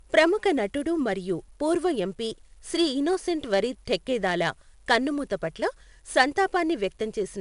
ప్రముఖ నటుడు మరియు పూర్వ ఎంపి శ్రీఇనోసెంట్ వరీద్ ఠెక్కెథాలా కన్నుమూత పట్ల సంతాపాన్ని వ్యక్తం చేసిన